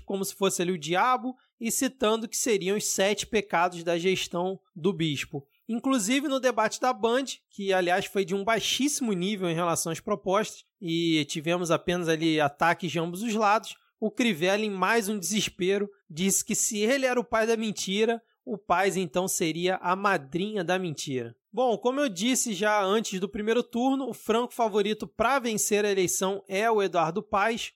como se fosse ali o diabo e citando que seriam os sete pecados da gestão do bispo. Inclusive no debate da Band, que aliás foi de um baixíssimo nível em relação às propostas, e tivemos apenas ali ataques de ambos os lados, o Crivella, em mais um desespero, disse que se ele era o pai da mentira, o Paz então seria a madrinha da mentira. Bom, como eu disse já antes do primeiro turno, o franco favorito para vencer a eleição é o Eduardo Paes.